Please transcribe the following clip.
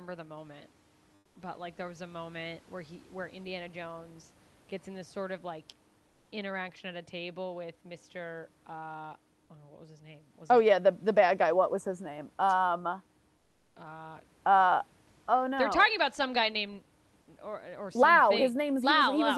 remember the moment, but like there was a moment where he, where Indiana Jones gets in this sort of like interaction at a table with Mr. Uh, oh, what was his name? Was oh it? yeah, the the bad guy. What was his name? Um, uh, uh, oh no, they're talking about some guy named or or Lao. His name's Lao. He was, he Lao, was